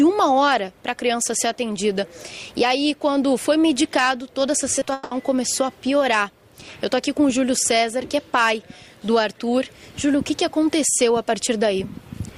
uma hora para a criança ser atendida. E aí, quando foi medicado, toda essa situação começou a piorar. Eu estou aqui com o Júlio César, que é pai do Arthur. Júlio, o que, que aconteceu a partir daí?